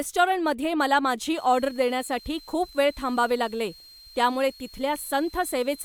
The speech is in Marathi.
रेस्टॉरंटमध्ये मला माझी ऑर्डर देण्यासाठी खूप वेळ थांबावे लागले, त्यामुळे तिथल्या संथ सेवेचा